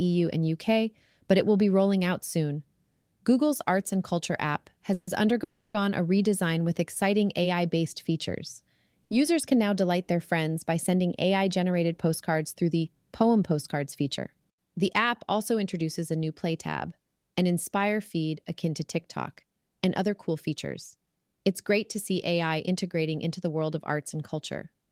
EU and UK, but it will be rolling out soon. Google's Arts and Culture app has undergone a redesign with exciting AI based features. Users can now delight their friends by sending AI generated postcards through the Poem Postcards feature. The app also introduces a new Play tab, an Inspire feed akin to TikTok, and other cool features. It's great to see AI integrating into the world of arts and culture.